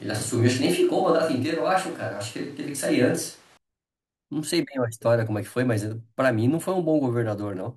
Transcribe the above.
ele assumiu, acho que nem ficou o mandato inteiro, eu acho, cara. Acho que ele teve que sair antes. Não sei bem a história, como é que foi, mas eh, pra mim não foi um bom governador, não.